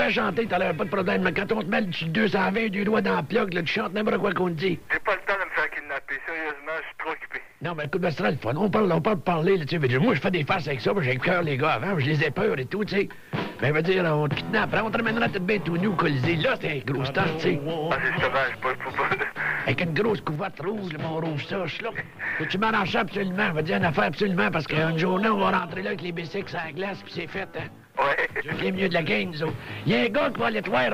faire chanter, t'as l'air pas de problème, mais quand on te met du 220 du doigts dans la plaque, là, tu chantes n'importe quoi qu'on te dit. J'ai pas le temps de me faire kidnapper, sérieusement, je suis trop occupé. Non, mais écoute, ben, c'est le fun. On parle, on parle de parler, là, tu sais. Moi, je fais des farces avec ça, j'ai cœur les gars avant, je les ai peur et tout, tu sais. Mais ben, va dire, on te kidnappe, on te ramènera tout bête tout nous au Colisée. Là, c'est un gros star, tu sais. ah c'est sauvage, pas pas. Avec une grosse couverte rouge, le mon rouge sache, là. Faut que tu m'arranges absolument. on va dire, une affaire absolument, parce qu'une journée, on va rentrer là avec les bicycles à glace, puis c'est fait, hein. Ouais. Je les mieux de la game, nous Il y a un gars qui va aller te voir